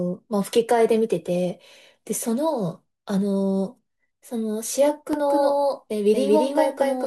ど、まあ、吹き替えで見てて、で、その、あのーその主役の、え、ウィリー・ウォンカ役の、